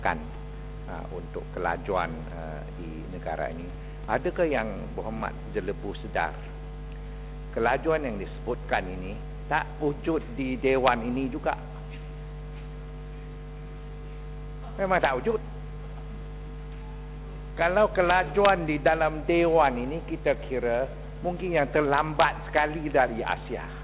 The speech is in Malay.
Untuk kelajuan Di negara ini Adakah yang berhormat jelebu sedar Kelajuan yang disebutkan ini Tak wujud di Dewan ini juga memang tak wujud kalau kelajuan di dalam dewan ini kita kira mungkin yang terlambat sekali dari Asia